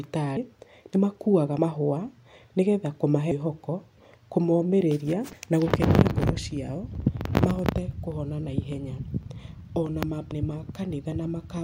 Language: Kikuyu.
thibitarĩ nĩ makuaga mahũa nĩgetha kũmahe mwĩhoko, kũmomĩrĩria na gũkenia ngoro ciao mahote kũhona naihenya. Ona mambũra-inĩ ma kanitha na